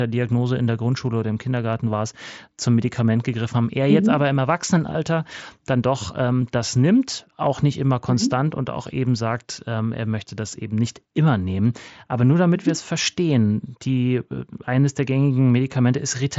der Diagnose in der Grundschule oder im Kindergarten war es, zum Medikament gegriffen haben. Er jetzt mhm. aber im Erwachsenenalter dann doch ähm, das nimmt, auch nicht immer mhm. konstant mhm. und auch eben sagt, ähm, er möchte das eben nicht immer nehmen. Aber nur damit wir es verstehen, die, äh, eines der gängigen Medikamente ist